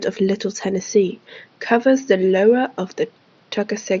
of the Little Tennessee, covers the lower of the Tuckasegee.